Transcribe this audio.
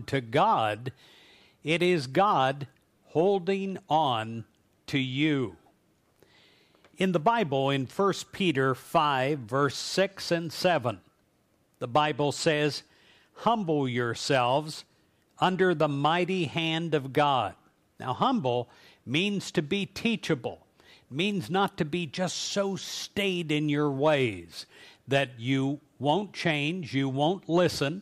to God, it is God holding on to you. In the Bible, in 1 Peter 5, verse 6 and 7, the Bible says, Humble yourselves under the mighty hand of God. Now, humble means to be teachable, means not to be just so stayed in your ways that you won't change, you won't listen.